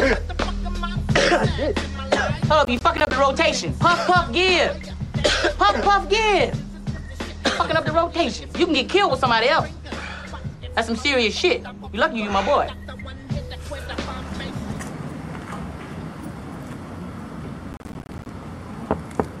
Hub, you fucking up the rotation. Puff, puff, give. puff, puff, give. fucking up the rotation. You can get killed with somebody else. That's some serious shit. You lucky you my boy.